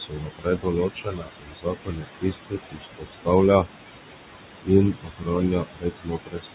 so vnaprej določene in zakon je tisti, ki vzpostavlja in ohranja red znotraj sistema.